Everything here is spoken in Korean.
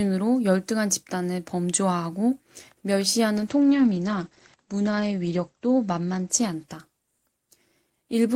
기준으로 열등한 집단을 범주화하고 멸시하는 통념이나 문화의 위력도 만만치 않다. 일부